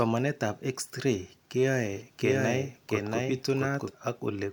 Somanetab x-ray keyoa kenai kotko bitunat ak ole